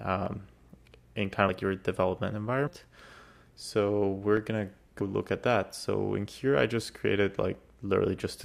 um, in kind of like your development environment. So we're gonna look at that. So in here, I just created like literally just to